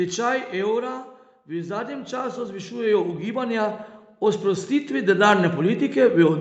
Tečaj evra v zadnjem času zvišujejo ugibanja o sprostitvi denarne politike v